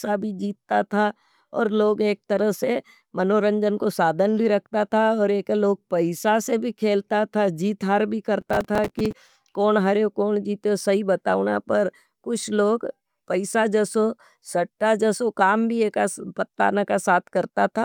भी जीत था था और लोग एक तरह से मनोंरंजन को साधन भी रखता था। और एका लोग पैसा से भी खेल था था जीत हुआई हर भिं करता था कि कोन हरे हो कोण जीटो सैठ बतवना पर पैसा जसो। सट्टा जसो काम भी एक पत्ता नका साथ करता था